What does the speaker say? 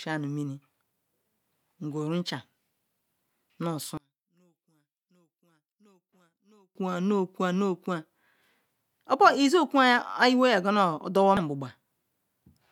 nu mini am gurum chan nokwun nokwun lzo kwun an lwol yo dowama am bobal